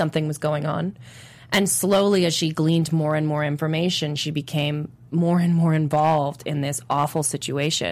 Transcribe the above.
something was going on. And slowly, as she gleaned more and more information, she became more and more involved in this awful situation.